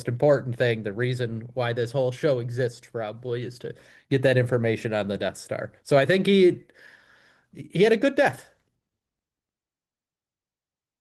important thing, the reason why this whole show exists probably is to get that information on the Death Star. So I think he he had a good death.